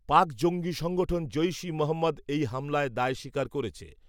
পাক জঙ্গি সংঘঠন জৈশ ই মহম্মদ এই হামলায় দায় স্বীকার করেছে